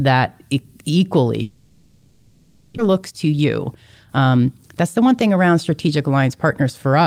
that e- equally looks to you. Um, that's the one thing around strategic alliance partners for